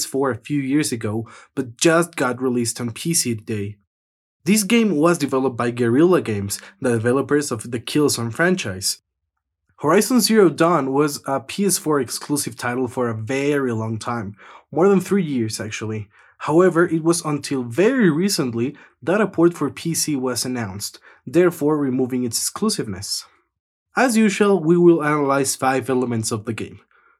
a few years ago, but just got released on PC today. This game was developed by Guerrilla Games, the developers of the Killzone franchise. Horizon Zero Dawn was a PS4 exclusive title for a very long time, more than three years actually, However, it was until very recently that a port for PC was announced, therefore removing its exclusiveness. As usual, we will analyze five elements of the game